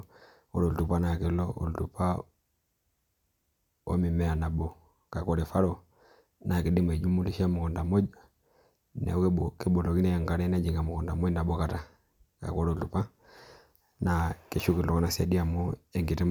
ore oltupa naa kelo oltupa omumea nabo kakeore e faro naa keidim aijumulisha emukunta muuj neaku kebukokini enkare nejing emukunta nabo kata, naaku ore oltupa naa keshuk iltungana siadi amu